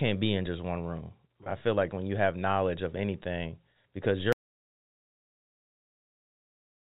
can't be in just one room. I feel like when you have knowledge of anything because a